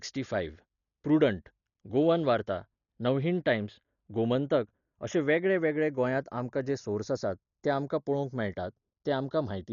sixty five, Prudent, Goan Varta, Navhind Times, Gomantak अशे वेगळेवेगळे गोंयांत आमकां जे सोर्स आसात, ते आमकां पळोवंक मेळटात, ते आमकां म्हायती